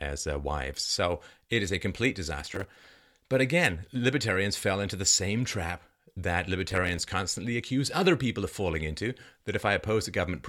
as uh, wives. So it is a complete disaster. But again, libertarians fell into the same trap that libertarians constantly accuse other people of falling into that if I oppose a government